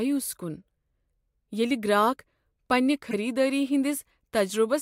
مایوس کن ییٚلہ گراک پنٛنہِ خریدٲری ہنٛدس تجربس